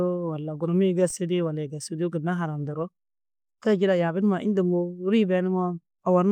walla gurimmi yigesidi walla yigesidú gunna hanandurú. Te jiladu yaabi numa unda môoori yibenuwo owor